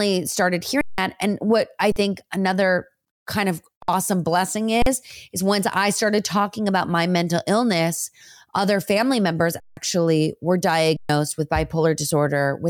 started hearing that, and what I think another kind of awesome blessing is, is once I started talking about my mental illness, other family members actually were diagnosed with bipolar disorder, with